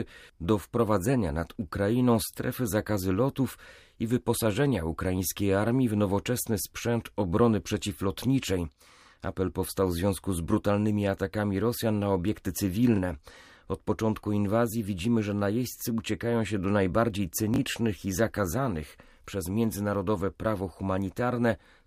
do wprowadzenia nad Ukrainą strefy zakazy lotów i wyposażenia ukraińskiej armii w nowoczesny sprzęt obrony przeciwlotniczej. Apel powstał w związku z brutalnymi atakami Rosjan na obiekty cywilne. Od początku inwazji widzimy, że najeźdźcy uciekają się do najbardziej cynicznych i zakazanych – przez międzynarodowe prawo humanitarne